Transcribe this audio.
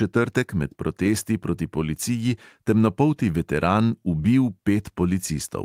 četrtek med protesti proti policiji temnopolti veteran ubil pet policistov.